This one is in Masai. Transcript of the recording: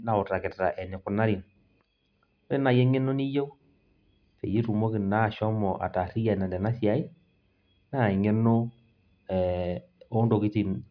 nautakita enikunari. Ore nai eng'eno niyieu, peyie itumoki naa ashomo ataarriyiana tenasiai, naa eng'eno ontokiting